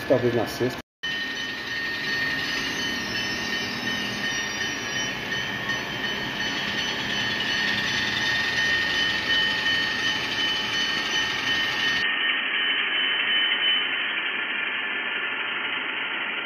talvez na sexta.